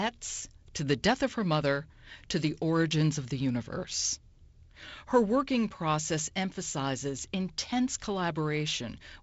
pets to the death of her mother to the origins of the universe. Her working process emphasizes intense collaboration